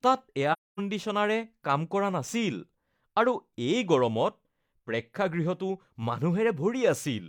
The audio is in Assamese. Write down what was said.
তাত এয়াৰ কণ্ডিচনাৰে কাম কৰা নাছিল আৰু এই গৰমত প্ৰেক্ষাগৃহটো মানুহেৰে ভৰি আছিল।